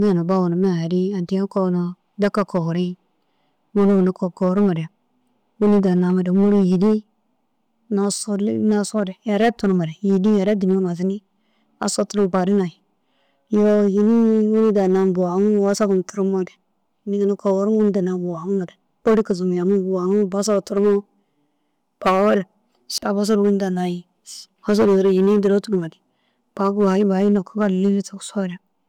me hunaa ba woo na miya heri addiya koona daka kogori. Mulu noko koworimere wîni daha namere mulu yîri nasoo lil nasoo re ere tunumere yîri ere danoo nasini nasoo turum karu nayi. Iyoo yîni wûni daha wasagima tirimore yîni ginna koworum bôli kissimore jaŋim jaŋim wasagu curuwo saga bosolu yîni daha nayi bosolu duro yîni duro tunumere bahi bahi noko gali lili tigisore.